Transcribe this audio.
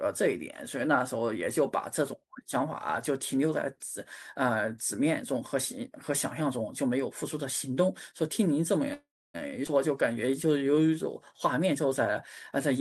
到这一点，所以那时候也就把这种想法啊就停留在纸呃纸面中和想和想象中，就没有付出的行动。说听您这么一说，就感觉就有一种画面就在啊在